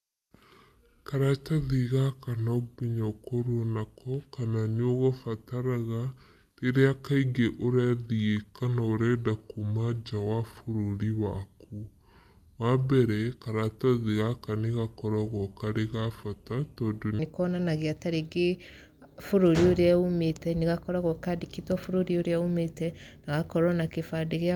Karatathi gaka no nginya ũkorwo nako, kana nĩ ũgabataraga rĩrĩa kaingĩ ũrathiĩ kana ũrenda kuuma nja wa bũrũri waku. Wa mbere, karatathi gaka nĩ gakoragwo karĩ ga bata, tondũ nĩ konanagia tarĩngĩ bũrũri ũrĩa uumĩte, nĩ gakoragwo kandĩkĩtwo bũrũri ũrĩa uumĩte, na gagakorwo na kĩbandĩ